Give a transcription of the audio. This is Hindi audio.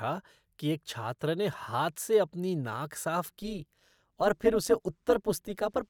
कि एक छात्र ने हाथ से अपनी नाक साफ की और फिर उसे उत्तर पुस्तिका पर